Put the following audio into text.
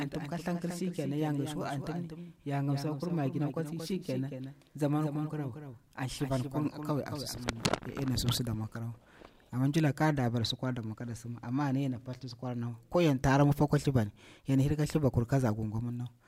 wuti antim ka thankir shikenan yanga shuri antimni yanga msirakur maginakwan shikenan zamanir kum kirawa an shlivan kulum kawai an susumna ya dena sim sudamwo kirawa. Amma mjilaka da bara sukwar damwa kada sima ama ana yana path thi sukwarnawa ko yanta hara mifa kwa thlivan yana hir ka thliva kur kaza gomgornawa